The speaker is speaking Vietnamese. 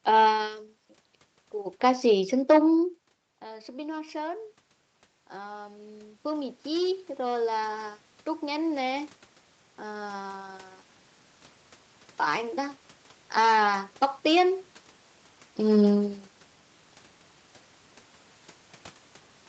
À, của ca sĩ Sơn Tùng uh, Subin Hoa Sơn à, Phương Mỹ Chi rồi là Trúc Nhân nè à, có anh ta à Tóc Tiên Ừm,